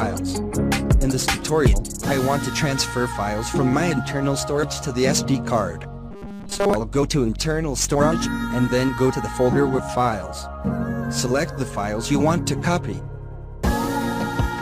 files. In this tutorial, I want to transfer files from my internal storage to the SD card. So I'll go to internal storage, and then go to the folder where files. Select the files you want to copy.